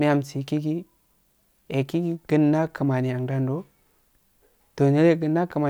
meyanisikeke ekiki kunna kumani andando alga